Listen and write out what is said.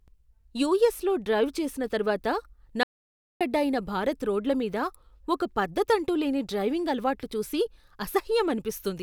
యుఎస్లో డ్రైవ్ చేసిన తరువాత, నా గడ్డ అయిన భారత్ రోడ్ల మీద ఒక పద్ధతంటూ లేని డ్రైవింగ్ అలవాట్లు చూసి అసహ్యం అనిపిస్తుంది.